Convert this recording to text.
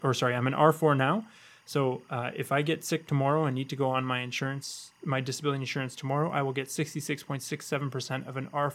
or sorry, I'm an R4 now. So uh, if I get sick tomorrow and need to go on my insurance, my disability insurance tomorrow, I will get 66.67% of an